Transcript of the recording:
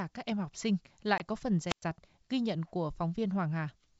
các em học sinh lại có phần dè dặt, ghi nhận của phóng viên Hoàng Hà.